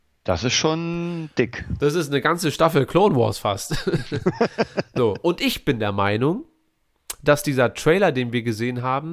Das ist schon dick. Das ist eine ganze Staffel Clone Wars fast. so, und ich bin der Meinung, dass dieser Trailer, den wir gesehen haben,